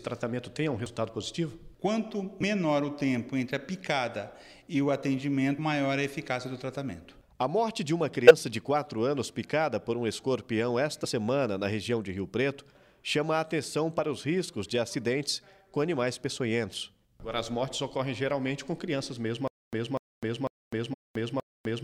tratamento tenha um resultado positivo? Quanto menor o tempo entre a picada e o atendimento, maior é a eficácia do tratamento. A morte de uma criança de 4 anos picada por um escorpião esta semana na região de Rio Preto chama a atenção para os riscos de acidentes com animais peçonhentos. Agora, as mortes ocorrem geralmente com crianças mesmo criança,